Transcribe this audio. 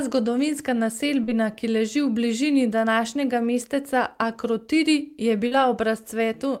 Prazgodovinska naselbina, ki leži v bližini današnjega mesteca Akrotiri, je bila ob razcvetu